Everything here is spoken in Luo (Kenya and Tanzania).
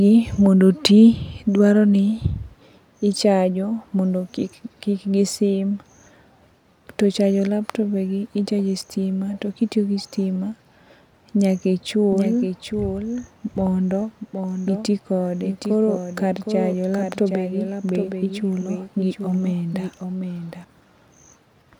gi mondo oti ichajo mondo kik gisim to chajo laptop gi ichajo e stima to kitiyo gi sitima nyaka ichul mondo iti kode koro kar chajo laptop gi bende ichulo gi omenda